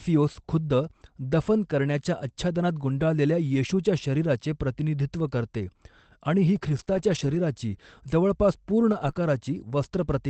खुद्द, दफन करण्याच्या आच्छादनात गुंडाळलेल्या येशूच्या शरीराचे प्रतिनिधित्व करते आणि ही ख्रिस्ताच्या शरीराची जवळपास पूर्ण आकाराची वस्त्र प्रतिमा